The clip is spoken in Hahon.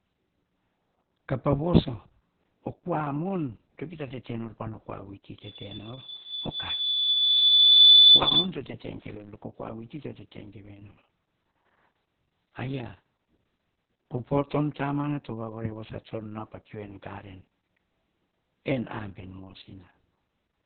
kua mon to kita tete pano kua viti tete nol kua mon to tete geivei nor. Ko kua woiti to tete gavei no ayia. Po tom tama to vavore tsol nau en tenekiu enave. En mosina